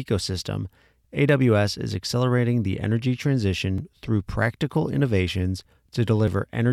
ecosystem, AWS is accelerating the energy transition through practical innovations to deliver energy